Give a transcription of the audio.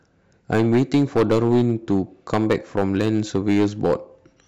I'm waiting For Darwyn to Come Back from Land Surveyors Board